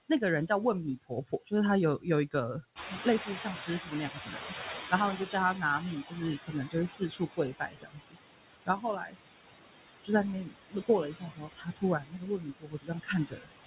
那个人叫问米婆婆，就是她有有一个类似像师傅那样子的人，然后他们就叫她拿米，就是可能就是四处跪拜这样子。然后后来就在那边那过了一下之后，她突然那个问米婆婆就这样看着那